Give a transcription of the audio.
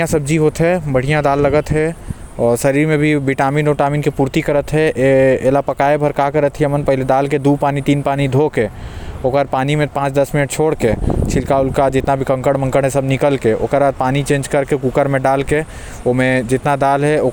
सब्जी होते आऊ शरीर म भी विटामिन के पूर्ती करते। ऐला पकाए बर का करत ही की पहिले दाल के दो पानी तीन पानी धो के पानी म पांच दस मिनट छोड़ के छिलका आऊ जो कंकड़ पत्थर है। ओला निकल के आऊ कूकर म डाल के उमा जितना भी दाल है